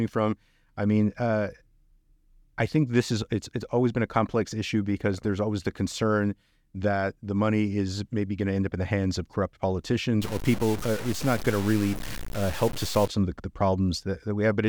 from. I mean, uh, I think this is it's it's always been a complex issue because there's always the concern that the money is maybe going to end up in the hands of corrupt politicians or people. Or it's not going to really uh, help to solve some of the, the problems that, that, we have. But